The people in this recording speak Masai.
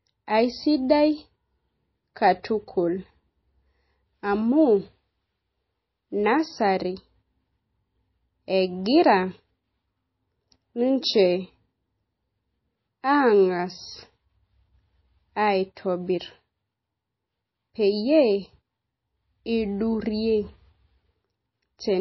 aisidai katukul amu nursery egira ninche ang'as aitobir peyie idurie